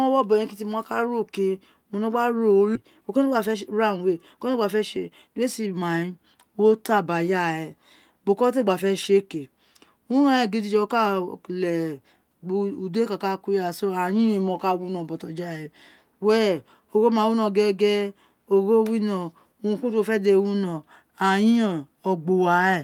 wí ọbọn we mo ma ka ro gin okay uro nó gba so origho boko owun mo gba fé ra urun we ewe boko owun mo gba fé tsi éè dí uwe éè si ma rén wo ta ba ya bo ko ewe owun wo gba fé tí éì ke urun ghan gidije o ka leghe gbí udo we ka ka ku wo uwo árà árà yi yon ee si mo winó bọtoja we wérè ogho ma winó gérègérè ogho wino urun ku urun tí wo ma fé dèdè wino ara yiyon rén ogbuwa rén